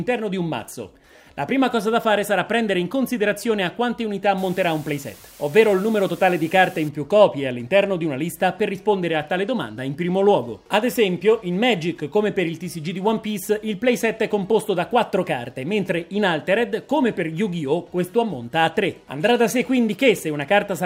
all'interno di un mazzo? La prima cosa da fare sarà prendere in considerazione a quante unità monterà un playset, ovvero il numero totale di carte in più copie all'interno di una lista per rispondere a tale domanda in primo luogo. Ad esempio, in Magic, come per il TCG di One Piece, il playset è composto da 4 carte, mentre in Altered, come per Yu-Gi-Oh, questo ammonta a 3. Andrà da sé quindi che se una carta sarà